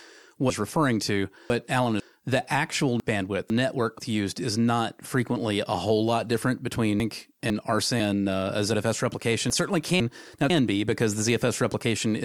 what Alan is referring to the actual network bandwidth used is not frequently a whole lot different between rsync and uh, a zfs replication now it certainly can be because the zfs replication is